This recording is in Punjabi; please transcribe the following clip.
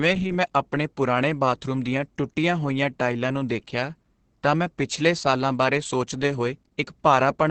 ਹੀ ਮੈਂ ਆਪਣੇ ਪੁਰਾਣੇ ਬਾਥਰੂਮ ਦੀਆਂ ਟੁੱਟੀਆਂ ਹੋਈਆਂ ਟਾਈਲਾਂ ਨੂੰ ਦੇਖਿਆ, ਤਾਂ ਮੈਂ ਪਿਛਲੇ ਸਾਲਾਂ ਬਾਰੇ ਸੋਚਦੇ ਹੋਏ ਇੱਕ ਭਾਰਾਪਣ